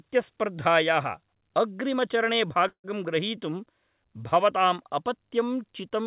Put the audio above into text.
राष्ट्रियनृत्यस्पर्धायाः अग्रिमचरणे भागं ग्रहीतुं भवताम् अपत्यं चितम्